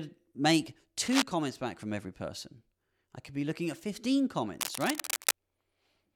make two comments back from every person. I could be looking at 15 comments, right?